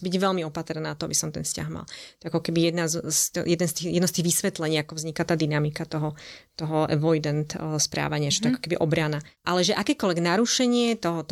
byť veľmi opatrná na to, aby som ten vzťah mal. To ako keby jedna z, jeden z tých, jedno z tých vysvetlení, ako vzniká tá dynamika toho, toho avoidant správania, mm-hmm. že to ako mhm. keby obrana. Ale že akékoľvek narušenie toho,